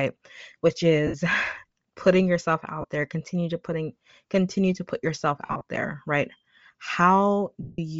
right? Which is putting yourself out there, continue to putting continue to put yourself out there, right? How